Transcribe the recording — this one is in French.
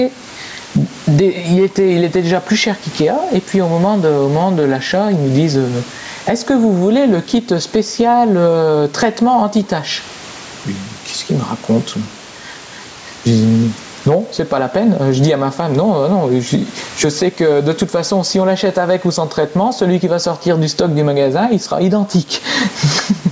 des- il était, il était déjà plus cher qu'IKEA, et puis au moment de, au moment de l'achat, ils nous disent euh, Est-ce que vous voulez le kit spécial euh, traitement anti-tache Mais Qu'est-ce qu'il me raconte J'ai dit, non, c'est pas la peine. Euh, Je dis à ma femme, non, euh, non, je, je sais que de toute façon, si on l'achète avec ou sans traitement, celui qui va sortir du stock du magasin, il sera identique.